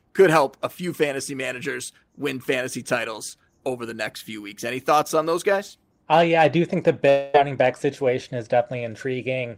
could help a few fantasy managers win fantasy titles over the next few weeks. Any thoughts on those guys? Oh, yeah, I do think the Bills running back situation is definitely intriguing.